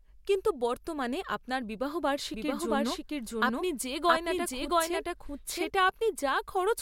কিন্তু বর্তমানে আপনার বিবাহবার্ষিকীর জন্য আপনি যে গয়নাটা খুঁজছেন সেটা আপনি যা খরচ